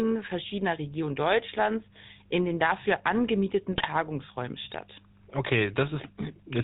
verschiedener Regionen Deutschlands in den dafür angemieteten Tagungsräumen statt. Okay, das ist jetzt